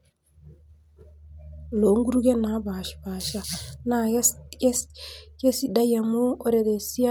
loo inkutikie napaashipaasha . Naake keaisidai amu Kore te siai